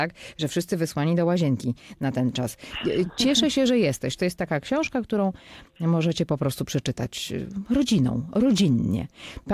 tak, że wszyscy wysłani do łazienki na ten czas. Cieszę się, że jesteś. To jest taka książka, którą możecie po prostu przeczytać e, rodziną, rodzinnie.